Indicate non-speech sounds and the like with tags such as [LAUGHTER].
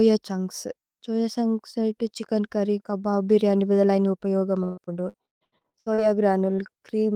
Chunks soya chunks. Chicken curry kebab biryani ബദലാനേ ഉപയോഗമലിപുന്ദു। Soya granule [HESITATION] cream